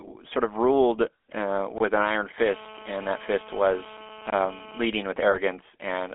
sort of ruled uh, with an iron fist, and that fist was um, leading with arrogance and